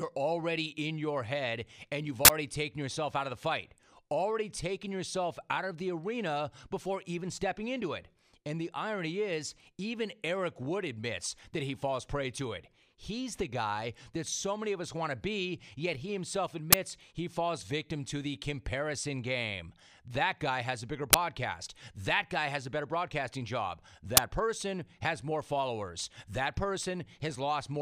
You're already in your head and you've already taken yourself out of the fight already taken yourself out of the arena before even stepping into it. And the irony is, even Eric Wood admits that he falls prey to it. He's the guy that so many of us want to be, yet he himself admits he falls victim to the comparison game. That guy has a bigger podcast. That guy has a better broadcasting job. That person has more followers. That person has lost more